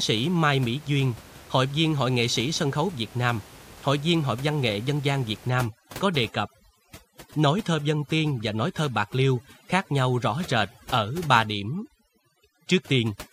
sĩ Mai Mỹ Duyên, hội viên Hội nghệ sĩ sân khấu Việt Nam, hội viên Hội văn nghệ dân gian Việt Nam có đề cập nói thơ dân tiên và nói thơ bạc liêu khác nhau rõ rệt ở ba điểm. Trước tiên,